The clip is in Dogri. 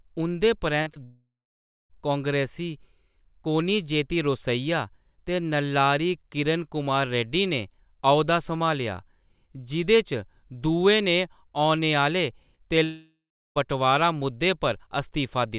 उंʼदे परैंत्त कांग्रेसी, कोनिजेती रोसैया ते नल्लारी किरण कुमार रेड्डी ने औह्‌द्धा सम्हालेआ, जिʼदे चा दुए ने औने आह्‌‌‌ले बटवारा मुद्दे पर इस्तीफ़ा